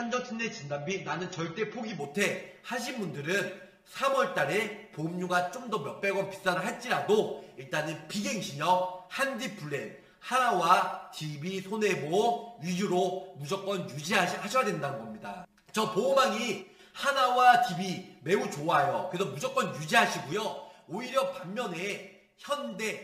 한정팀 내 진단비 나는 절대 포기 못해 하신 분들은 3월 달에 보험료가 좀 더 몇백 원 비싸다 할지라도 일단은 비갱신형 한디 플랜 하나와 DB 손해보험 위주로 무조건 유지하셔야 된다는 겁니다. 저 보호망이 하나와 DB 매우 좋아요. 그래서 무조건 유지하시고요. 오히려 반면에 현대,